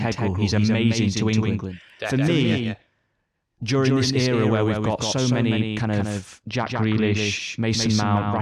integral. He's amazing to England. Definitely, For me, yeah during this era where we've got so many kind of Jack Grealish, Mason Mount,